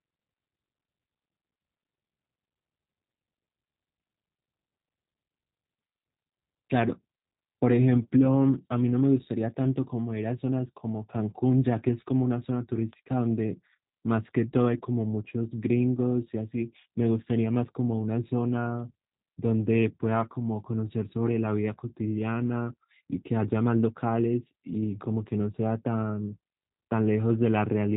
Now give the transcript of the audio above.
Claro, Por ejemplo, a mí no me gustaría tanto como ir a zonas como Cancún, ya que es como una zona turística donde más que todo hay como muchos gringos y así. Me gustaría más como una zona donde pueda como conocer sobre la vida cotidiana y que haya más locales y como que no sea tan, tan lejos de la realidad